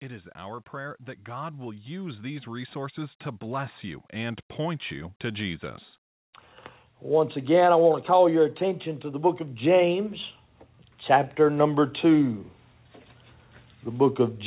it is our prayer that God will use these resources to bless you and point you to Jesus. Once again, I want to call your attention to the book of James, chapter number 2 the book of